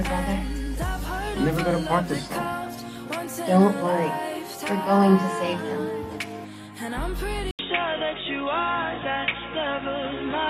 brother. I'm never gonna part this long. Don't worry, we're going to save him. And I'm pretty sure that you are that love of